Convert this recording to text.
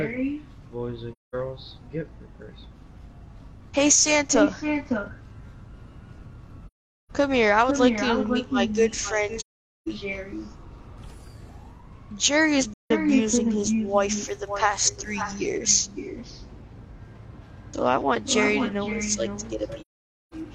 Jerry, boys and girls get for Christmas. Hey Santa. Hey Santa. Come here. I would Come like here. to meet my good friend Jerry. Jerry has been Jerry abusing been his wife for the past three past years. years. So I want Jerry well, I want to know Jerry what it's like to get abused.